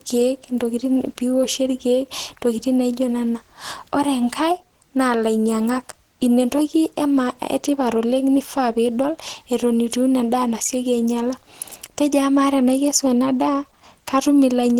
torkiek, piiwoshie irkiek intokiting naijo nena. Ore enkae naa ilainyang'ak. Ina entoki etipat oleng nifaa piidol eton etu iun endaa nasioki ainyala. Tenaikesu ena daa, katum ilainyang'ak?